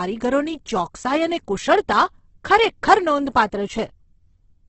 કારીગરોની ચોકસાઈ અને કુશળતા ખરેખર નોંધપાત્ર છે.